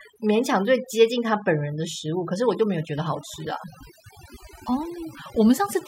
勉强最接近他本人的食物，可是我就没有觉得好吃啊。哦，我们上次